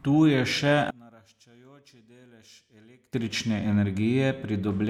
Tu je še naraščajoči delež električne energije pridobljene